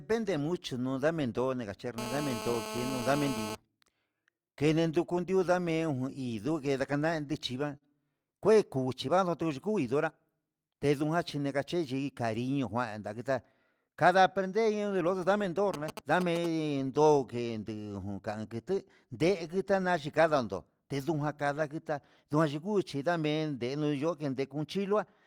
depende mucho no ndamen ndome ndakechendo ndamin non kino'o ndamin nriu kene ndukundio name jun, indungue nakanan nechi ngan kue kuchigan nduchí ndonrá tendujan chi nakachi yei cariño kuan ndakindá cada aprender iho de uno del otro ndamen ihó, ndamen ndoké enguu kangue tuu ndeyina yika ndanandó indujan kanda itá, nduan nduduchi ndamen ndenunyo ndejun chiló kuá